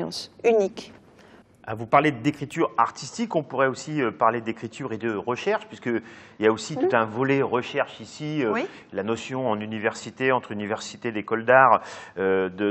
unique vous parlez d'écriture artistique, on pourrait aussi euh, parler d'écriture et de recherche, puisqu'il y a aussi tout un volet recherche ici, euh, la notion en université, entre université, école d'art, euh, de,